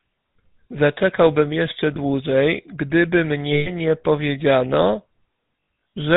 "Zaczekałbym jeszcze dłużej, gdyby mnie nie powiedziano, że